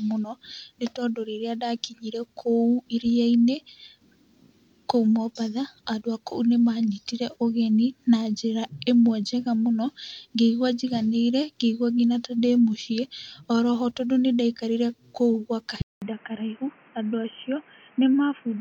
mũno, nĩ tondũ rĩrĩa ndakinyire kũu iria-inĩ, kũu Mombatha, andũ a kũu nĩ manyitire ũgeni, na njĩra ĩmwe njega mũno, ngĩigwa njiganĩire, ngĩigwa nginya ka ndĩmũciĩ, o roho tondũ nĩ ndaikarire kũndũ kũu gwa kahinda karaihu, andũ acio nĩ